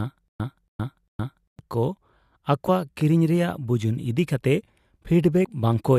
ᱠᱚ ᱟᱠᱚᱣᱟᱜ ᱠᱤᱨᱤᱧ ᱨᱮᱭᱟᱜ ᱵᱩᱡᱩᱱ ᱤᱫᱤ ᱠᱟᱛᱮ ᱯᱷᱤᱰᱵᱮᱠ ᱵᱟᱝ ᱠᱚ